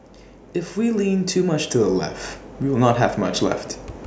if we lean too much to A left we will not have much left